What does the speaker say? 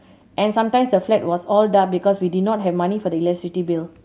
and sometimes the flat was all dark because we did not have money for the electricity bill